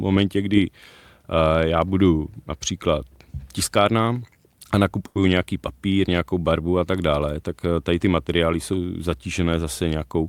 momentě, kdy uh, já budu například tiskárna a nakupuju nějaký papír, nějakou barvu a tak dále, tak eh, tady ty materiály jsou zatížené zase nějakou uh,